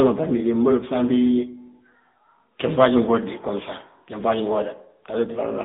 ma ŧagni dé mbolo gsaanti geme faajingooda gemi faajingooda;